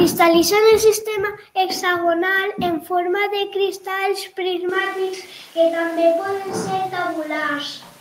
Cristal·litza en el sistema hexagonal en forma de cristalls prismàtics, que també poden ser tabulars.